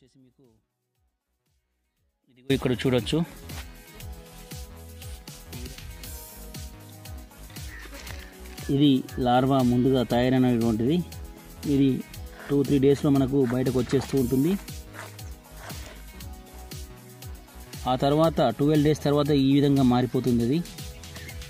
వచ్చేసి ఇక్కడ చూడొచ్చు ఇది లార్వా ముందుగా తయారైనటువంటిది ఇది టూ త్రీ డేస్లో మనకు బయటకు వచ్చేస్తూ ఉంటుంది ఆ తర్వాత ట్వెల్వ్ డేస్ తర్వాత ఈ విధంగా మారిపోతుంది అది